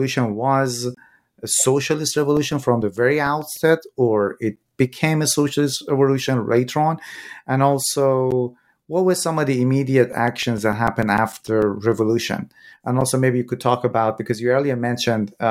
revolution was a socialist revolution from the very outset or it became a socialist revolution later on and also what were some of the immediate actions that happened after revolution and also maybe you could talk about because you earlier mentioned